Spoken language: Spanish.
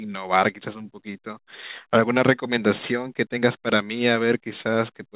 innovar quizás un poquito. ¿Alguna recomendación que tengas para mí? A ver, quizás que pueda